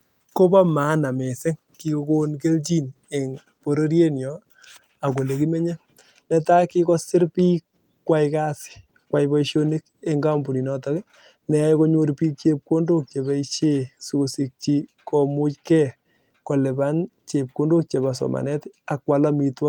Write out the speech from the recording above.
maana missing konuu kelchin netai kikosir bik kwai boishonik eng kampunit notok neae konyor bik chepkondok sikosikchi komuchee